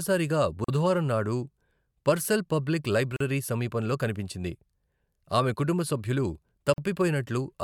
చివరిసారిగా బుధవారం నాడు పర్సెల్ పబ్లిక్ లైబ్రరీ సమీపంలో కనిపించింది, ఆమె కుటుంబ సభ్యులు, తప్పిపోయినట్లు